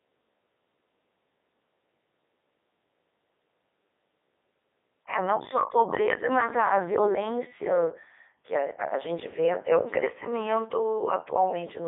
é não só a pobreza, mas a, a violência, que a, a- a gente vê até um crescimento atualmente no